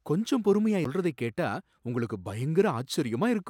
கொஞ்சம் பொறுமையா சொல்றதைக் கேட்டா உங்களுக்கு பயங்கர ஆச்சரியமா இருக்கும்.